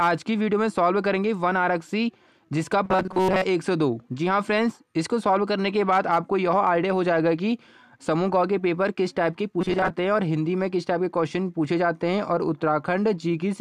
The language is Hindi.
आज की वीडियो में सॉल्व करेंगे वन आरक्षी जिसका पद कोड है 102 जी हाँ फ्रेंड्स इसको सॉल्व करने के बाद आपको यह आइडिया हो जाएगा कि समूह गौ के पेपर किस टाइप के पूछे जाते हैं और हिंदी में किस टाइप के क्वेश्चन पूछे जाते हैं और उत्तराखंड जी से